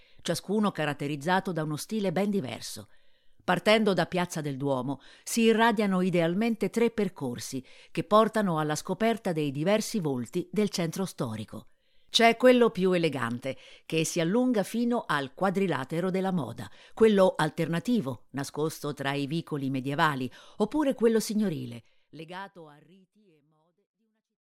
ciascuno caratterizzato da uno stile ben diverso. Partendo da Piazza del Duomo si irradiano idealmente tre percorsi che portano alla scoperta dei diversi volti del centro storico. C'è quello più elegante, che si allunga fino al quadrilatero della moda, quello alternativo, nascosto tra i vicoli medievali, oppure quello signorile, legato a riti e mode di una città